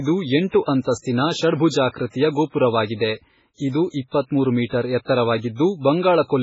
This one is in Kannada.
ಇದು ಎಂಟು ಅಂತಸ್ತಿನ, ಷಡ್ಭುಜಾಕೃತಿಯ ಗೋಪುರವಾಗಿದೆ, ಇದು ಇಪ್ಪತ್ಮೂರು ಮೀಟರ್ ಎತ್ತರವಾಗಿದ್ದು, ಬಂಗಾಳ